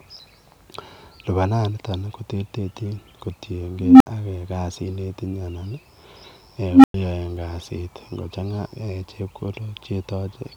lupanan nitoon ko terterjiin kotienkei ak kasiit netinye anan yaen kasiit kochanga chepkondook che tachei